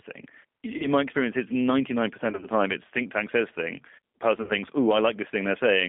thing. In my experience, it's 99% of the time it's think tank says thing. Person thinks, oh, I like this thing they're saying,